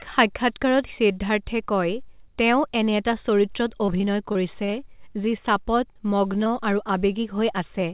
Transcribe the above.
সাক্ষাৎকাৰত সিদ্ধাৰ্থে কয়, তেওঁ এনে এটা চৰিত্ৰত অভিনয় কৰিছে যি চাপত, মগ্ন আৰু আৱেগিক হৈ আছে।